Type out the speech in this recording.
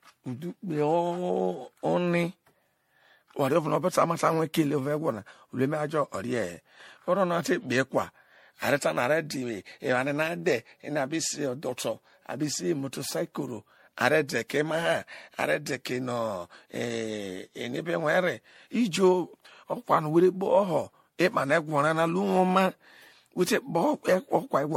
udhukpe one̱ oware o̱ro̱ no̱ ma be ta rue̱ kele ewo eqwone re ma jo̱ orie he o̱ro̱ no ate kpe ekwo are̱ ta no̱ are de iwe ware na de ino abe so edhoto abi se imotosikoro are de̱ ke emaha de̱ ke eno e̱ no ebe rue re ijo okova no whe̱ re kpo no epano egwo ra na re̱ woma now we